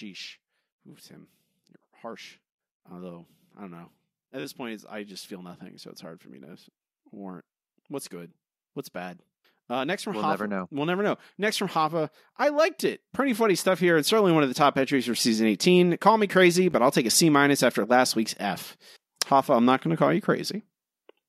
Sheesh. Ooh, Tim, you're harsh. Although I don't know. At this point, I just feel nothing, so it's hard for me to warrant what's good, what's bad. Uh, next from we'll Hoffa, never know. We'll never know. Next from Hoffa, I liked it. Pretty funny stuff here. It's certainly one of the top entries for season 18. Call me crazy, but I'll take a C minus after last week's F. Hoffa, I'm not going to call you crazy.